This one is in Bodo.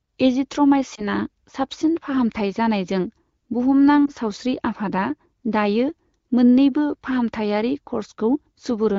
एजिथ्र'माइसिना साबसिन फाहामथाइ जानायजों बुहुमनां सावस्रि आफादआ दायो मोननैबो फाहामथायारि क'र्सखौ सुबुरुन